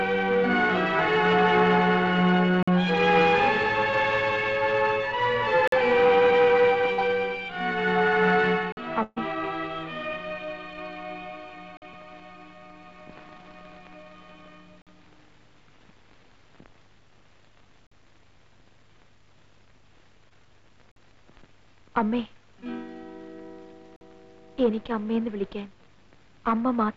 അമ്മേ എനിക്ക് അമ്മയെന്ന് വിളിക്കാൻ അമ്മ